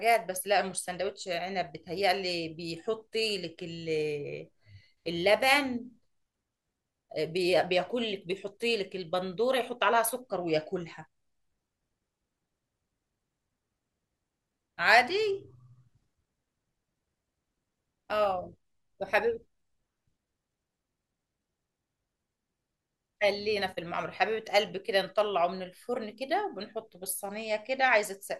حاجات بس لا مش سندوتش عنب بتهيألي بيحطي لك ال- اللبن بي... بياكل لك بيحطي لك البندوره يحط عليها سكر وياكلها عادي اه وحبيب خلينا في المعمر حبيبة قلبي كده نطلعه من الفرن كده وبنحطه بالصينية كده عايزة تسقيه